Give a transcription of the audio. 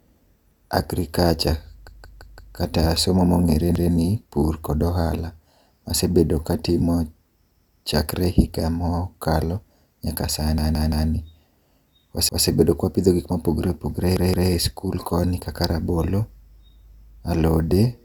agriculture kata somo mong'ere kaka pur kod ohala. Asebedo ka atime chakre higa mokalo nyaka sani. Wasebedo ka wapidho gik mopogore opogore e sikul koni kaka rabolo, alode